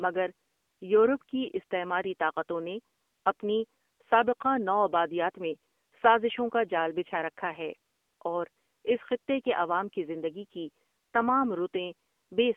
مگر یورپ کی استعماری طاقتوں نے اپنی سابقہ نو آبادیات میں سازشوں کا جال بچھا رکھا ہے اور اس خطے کے عوام کی زندگی کی تمام رُتیں بے